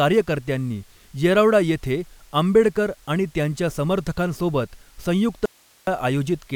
कार्यकर्त्यांनी येरवडा येथे आंबेडकर आणि त्यांच्या समर्थकांसोबत संयुक्त आयोजित